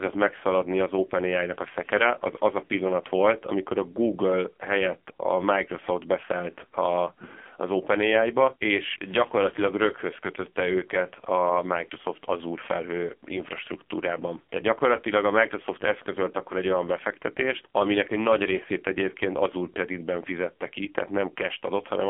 megszaladni az OpenAI-nak a szekere, az az a pillanat volt, amikor a Google helyett a Microsoft beszállt a, az OpenAI-ba, és gyakorlatilag röghöz kötötte őket a Microsoft Azure felhő infrastruktúrában. Tehát gyakorlatilag a Microsoft eszközölt akkor egy olyan befektetést, aminek egy nagy részét egyébként Azure kreditben fizette ki, tehát nem cash adott, hanem